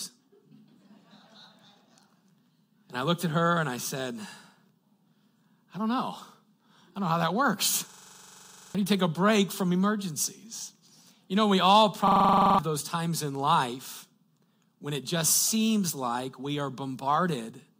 And I looked at her and I said, I don't know. I don't know how that works. do you take a break from emergencies? You know, we all probably those times in life when it just seems like we are bombarded